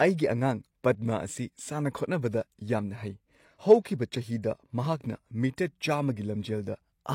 ꯑꯩꯒꯤ ꯑꯉꯥꯡ ꯄꯗꯃꯥ ꯑꯁꯤ ꯁꯥꯟꯅ-ꯈꯣꯠꯅꯕꯗ ꯌꯥꯝꯅ ꯍꯩ꯫ ꯍꯧꯈꯤꯕ ꯆꯍꯤꯗ ꯃꯍꯥꯛꯅ ꯃꯤꯇꯔ ꯱꯰꯰ꯒꯤ ꯂꯝꯖꯦꯜꯗ